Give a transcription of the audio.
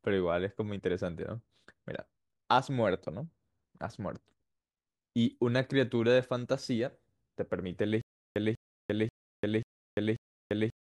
pero igual es como interesante, ¿no? Mira, has muerto, ¿no? Has muerto. Y una criatura de fantasía te permite elegir